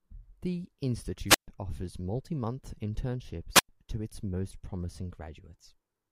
The institute offers multi-month internships to its most promising graduates.